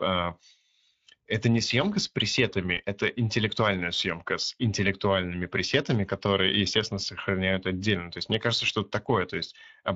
а, это не съемка с пресетами, это интеллектуальная съемка с интеллектуальными пресетами, которые, естественно, сохраняют отдельно. То есть мне кажется, что это такое. То есть